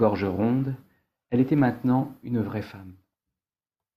gorge ronde, elle était maintenant une vraie femme.